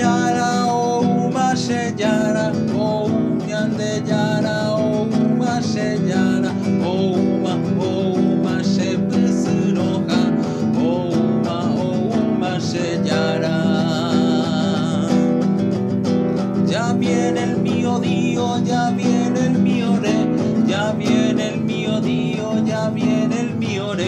Yara, oh, umashe Yara, oh, uñam de Yara, oh, el mío Dios, ya viene el mío re, ya viene el mío Dios, ya viene el mío